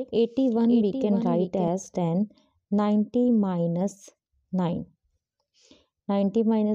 81 we can write as tan 90 minus 9. 90 minus